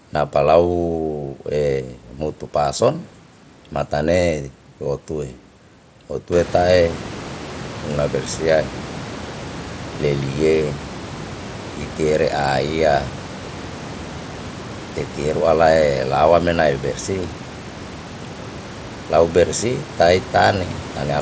na palau mutupason matane lotue, lotue tae una bersiae lelie itiere aia etieru alae lawa mena i bersih lau bersih tai tane, tane